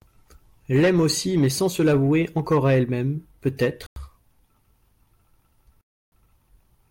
L’aime aussi, mais sans se l’avouer encore à elle-même, peut-être…